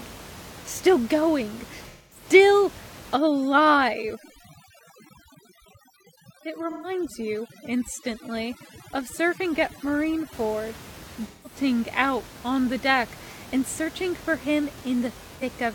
still going, still alive. It reminds you, instantly, of surfing at Marineford, bolting out on the deck and searching for him in the thick of